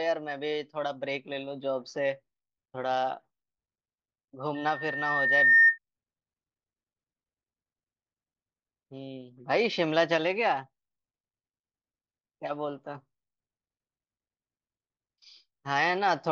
यार मैं भी थोड़ा ब्रेक ले लूँ जॉब से थोड़ा घूमना फिरना हो जाए हम्म भाई शिमला चले गया क्या बोलता हाँ है ना